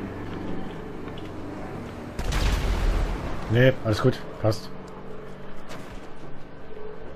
Nee, alles gut. Passt.